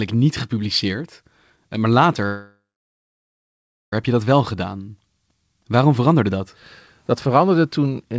niet gepubliceerd, eh, maar later heb je dat wel gedaan. Waarom veranderde dat? Dat veranderde toen in